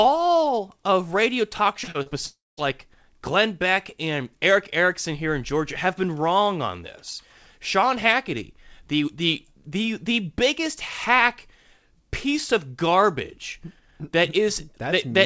all of radio talk show hosts, besides like Glenn Beck and Erick Erickson here in Georgia, have been wrong on this. Sean Hackety, the the the the biggest hack piece of garbage that is that, that,